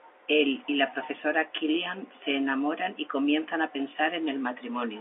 Él y la profesora Killian se enamoran y comienzan a pensar en el matrimonio.